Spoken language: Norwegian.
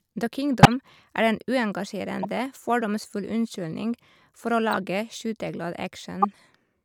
"The Kingdom" er en uengasjerende, fordomsfull unnskyldning for å lage skyteglad action.